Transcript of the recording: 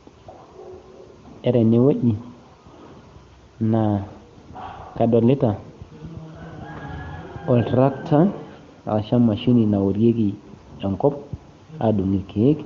ore enewueji na kadolta oltarakita arashu emashini naotieki enkop adung irkiek